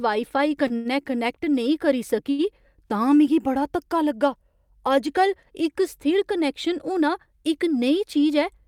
Wi fi कन्नै connect नेईं करी सकी तां मिगी बड़ा धक्का लग्गा। अजकल, इक स्थिर कनैक्शन होना इक नेही चीज ऐ